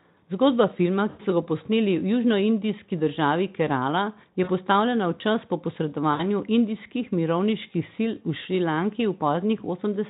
Zgodba filma, so ga posneli v južnoindijski državi Kerala, je postavljena v čas po posredovanju indijskih mirovniških sil v Šrilanki v poznih